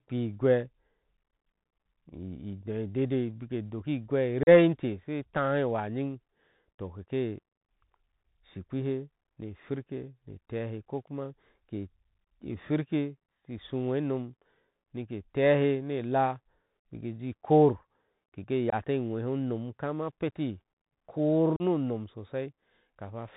kpii igwe idee ideide bike doki igwe ireyinte she tahe wa nyin to keke shikpih ne hiwirke ne teehe kukuma a hwirke shi shumgwe nom nike teehe ni elea. biki ji ikoor keke yata ke gwehe unom ukama petic na koor nu unom sosai kahwa a